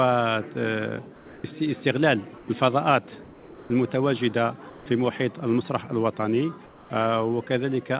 آه، استغلال الفضاءات المتواجدة في محيط المسرح الوطني آه، وكذلك